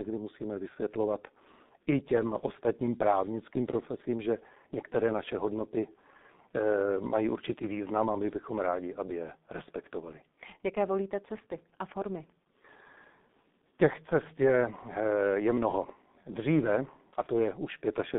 někdy musíme vysvětlovat i těm ostatním právnickým profesím, že některé naše hodnoty eh, mají určitý význam a my bychom rádi, aby je respektovali. Jaké volíte cesty a formy? Těch cest je, eh, je mnoho. Dříve, a to je už